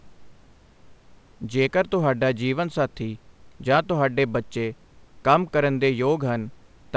ਜੇਕਰ ਤੁਹਾਡਾ ਜੀਵਨ ਸਾਥੀ ਜਾਂ ਤੁਹਾਡੇ ਬੱਚੇ ਕੰਮ ਕਰਨ ਦੇ ਯੋਗ ਹਨ,